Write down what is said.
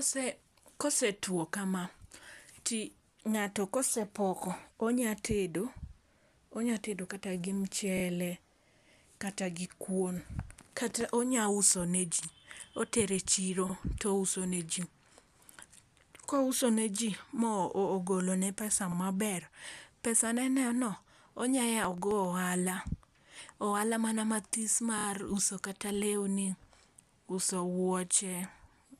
Kosetwo kama to ng'ato kosepoko onya tedo onya tedo kata gi mchele kata gi kuon kata onya uso ne jii otere chiro touso ne jii. Kouso ne jii mogolo ne pesa maber pesa ne no onya yawo go ohala ohala mana mathis mar uso kata lewni, uso wuoche.